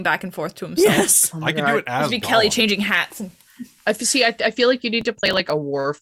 back and forth to himself. Yes, oh I God. can do it as it'd be Gollum. Kelly changing hats. And... I see. I, I feel like you need to play like a Warforged